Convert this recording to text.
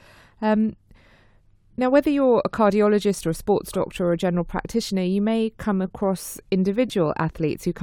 Um, now, whether you're a cardiologist or a sports doctor or a general practitioner, you may come across individual athletes who come